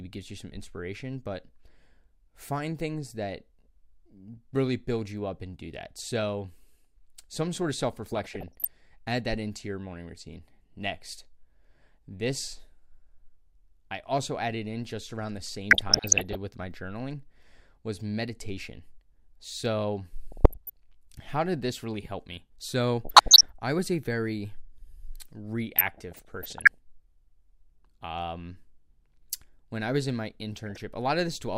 gives you some inspiration, but find things that really build you up and do that. So some sort of self reflection. Add that into your morning routine. Next, this I also added in just around the same time as I did with my journaling was meditation. So, how did this really help me? So, I was a very reactive person. Um, when I was in my internship, a lot of this dwells